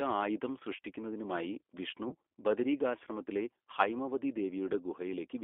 ആയുധം സൃഷ്ടിക്കുന്നതിനുമായി, വിഷ്ണു ബദരീകാശ്രമത്തിലെ ഹൈമവതി ദേവിയുടെ ഗുഹയിലേക്ക്